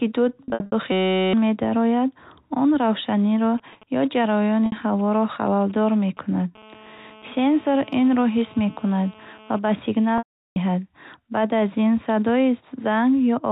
ки дуд ба дохили медарояд, он равшаниро ё ҷараёни ҳаворо халалдор мекунад. Сенсор инро ҳис мекунад ва ба сигнал медиҳад. Баъд аз ин, садои занг ё